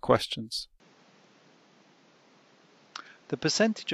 questions. The percentage of